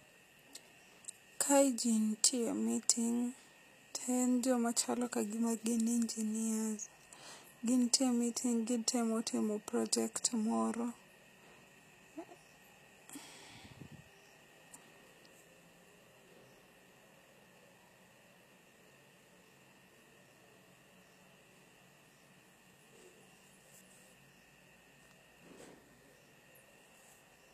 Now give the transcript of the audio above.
Kae jii nitie meeting. To en joma chalo ka gima gin engineers. Gintie meeting gi temo timo project moro.